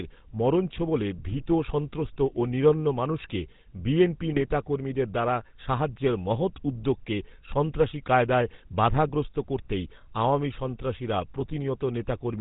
মরণছোবলে ভীত সন্ত্রস্ত ও নিরন্ন মানুষকে বিএনপি নেতাকর্মীদের দ্বারা সাহায্যের মহৎ উদ্যোগকে সন্ত্রাসী কায়দায় বাধাগ্রস্ত করতেই আওয়ামী সন্ত্রাসীরা প্রতিনিয়ত নেতাকর্মীদের